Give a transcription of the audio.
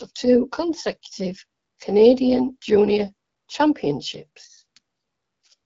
of two consecutive Canadian junior championships.